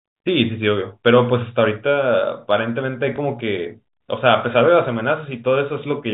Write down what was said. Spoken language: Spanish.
Sí, sí, sí, obvio. Pero pues hasta ahorita aparentemente hay como que, o sea, a pesar de las amenazas y todo eso, es lo que